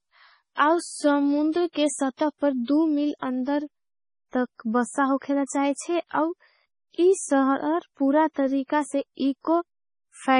आउ समोधर के सतफ पर दू मिल। अंदर तक बसा होखेला चाहेछे आउ इस सहर। पूरा तरीका से इको